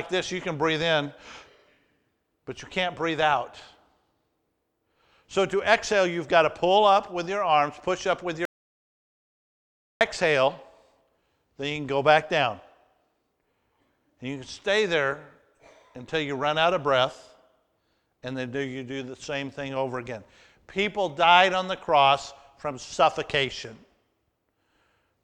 this, you can breathe in but you can't breathe out. So to exhale, you've got to pull up with your arms, push up with your exhale, then you can go back down. And you can stay there until you run out of breath, and then do you do the same thing over again. People died on the cross from suffocation.